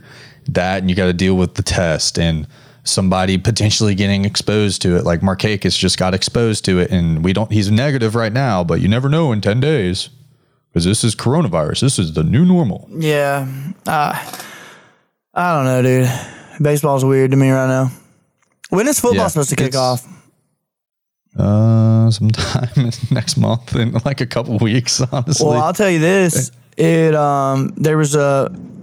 that and you got to deal with the test and somebody potentially getting exposed to it. Like Markakis just got exposed to it, and we don't. He's negative right now, but you never know in ten days because this is coronavirus. This is the new normal. Yeah, uh, I don't know, dude. Baseball's weird to me right now. When is football yeah, supposed to kick off? Uh, sometime next month in like a couple weeks, honestly. Well, I'll tell you this: eh. it um, there was a